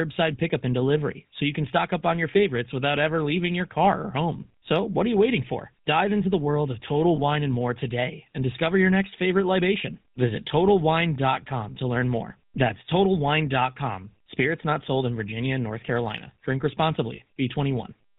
curbside pickup and delivery, so you can stock up on your favorites without ever leaving your car or home. So, what are you waiting for? Dive into the world of Total Wine and More today and discover your next favorite libation. Visit totalwine.com to learn more. That's totalwine.com. Spirits not sold in Virginia and North Carolina. Drink responsibly. B21.